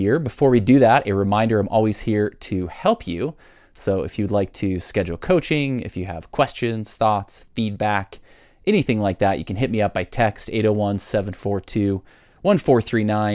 here. Before we do that, a reminder I'm always here to help you. So if you'd like to schedule coaching, if you have questions, thoughts, feedback, anything like that, you can hit me up by text 801 742 1439,